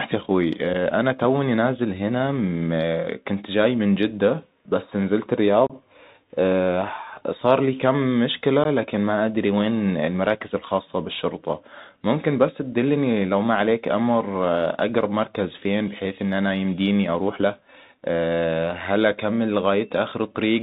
يا اخوي انا توني نازل هنا كنت جاي من جدة بس نزلت الرياض صار لي كم مشكلة لكن ما أدري وين المراكز الخاصة بالشرطة ممكن بس تدلني لو ما عليك أمر اقرب مركز فين بحيث ان انا يمديني اروح له هل اكمل لغاية اخرالطريق